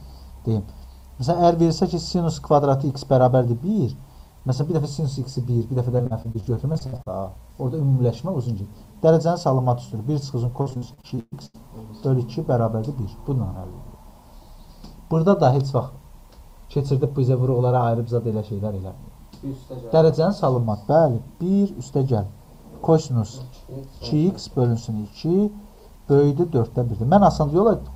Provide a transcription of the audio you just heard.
Deyim. Məsələn, əgər verilsə ki, sinus kvadratı x bərabərdir 1, məsələn, bir dəfə sinus x-i 1, bir dəfə də mənfi 1 götürmək səhvdir. Orada ümumiləşmə uzun gedir. Dərəcəni salamat üstüdür. 1 çıxızın kosinus 2x bölü 2 bərabərdir 1. Bununla həll edir. Burada da heç vaxt keçirdib bizə vuruqlara ayırıb zad elə şeylər eləmir. Dərəcənin salınmadı. Bəli, 1 üstə gəl. Kosinus 2x bölünsün 2 böyüdü 4-də 1-dir. Mən asan yola